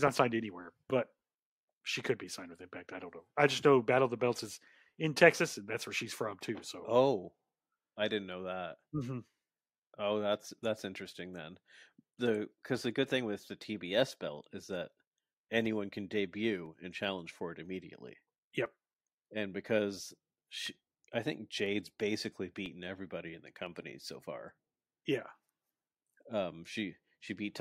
not signed anywhere, but she could be signed with Impact. I don't know. I just know Battle of the Belts is in Texas, and that's where she's from too. So, oh, I didn't know that. Mm-hmm. Oh, that's that's interesting then. The because the good thing with the TBS belt is that anyone can debut and challenge for it immediately. Yep. And because she, I think Jade's basically beaten everybody in the company so far. Yeah. Um. She she beat